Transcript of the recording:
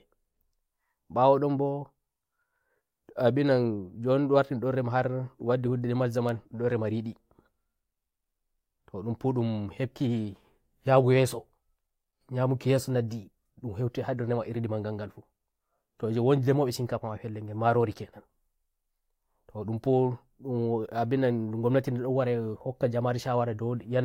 fulbembawo don bho abinan njon ndun warti ndun ndon rema har ndun waddi wuddiri mazzamanndun nden rema ridito ndun fu ndun hopkishago yeso nyamuki nyeso leddindun heuti hardou nama ri ndi mbangal gal futo njon wodi ndema mbe shinkafa ma pellel ngelmarori ke nanto ndun fu ndum abinanmgomnati ndon wara e hokka jamare shawara dou yanayi